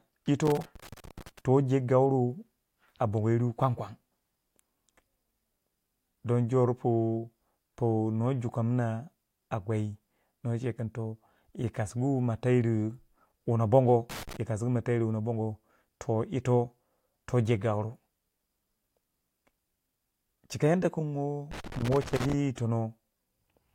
yito toh jegu gauru a bongo yiru kwan kwan don jor pu pu nuwa jukumna a gwai nor chi kin to yi kasu gu mo tayire wono bongo yi kasugu ma tayire wono bongo toh yito to jegu gauru chika yanda kunwo nwo chegu yi tono